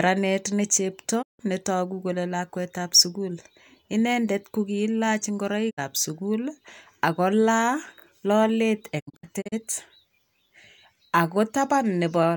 neranet nechepto netoku kole lakwet ab sukul inendet kokiilach ingoroik ab sukul ak kolaa lolet en batet ako taban nebo